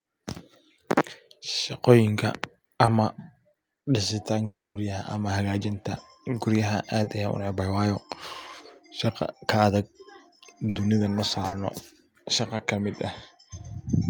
Shaqoyinka ama disitanka guriyaah ama hagajinata guriyaha aad an unecbahay wayo shaqa kaadad dunidha masarno shaqa kamid eh